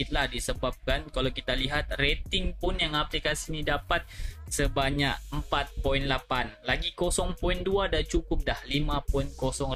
lah Disebabkan kalau kita lihat rating pun yang aplikasi ini dapat sebanyak 4.8 lagi 0.2 dah cukup dah 5.0